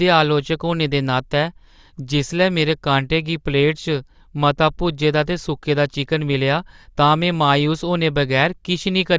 आलोचक होने दे नातै, जिसलै मेरे कांटे गी प्लेटा च मता भुज्जे दा ते सुक्के दा चिकन मिलेआ तां में मायूस होने बगैर किश निं